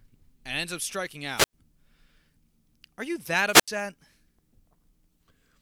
and ends up striking out, are you that upset?